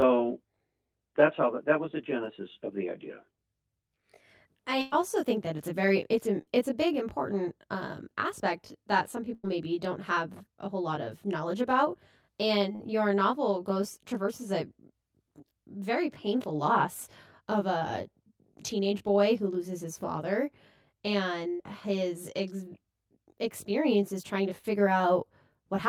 so that's how that was the genesis of the idea. I also think that it's a very it's a it's a big important um, aspect that some people maybe don't have a whole lot of knowledge about, and your novel goes traverses a very painful loss of a teenage boy who loses his father, and his ex- experience is trying to figure out what